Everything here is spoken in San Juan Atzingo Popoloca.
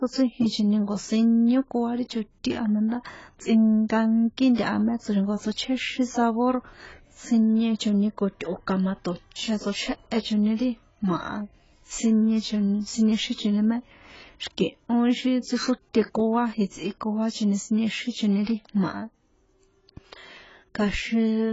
tsóchríjichoni nko̱síniokoa ri chótín a na ndá tsꞌinnnkankí ntaha na mé tso̱ xi̱nko tsochjéxin sabor sineichoni ko tꞌo̱ ka̱maṭo̱che tsochéhechoni ri ijma̱ a siniechoni siniechóni mé xi̱kihó ixi tsíxrotekua jitsꞌikuachoni siniexíchoni ri ijma̱ a kja̱xinn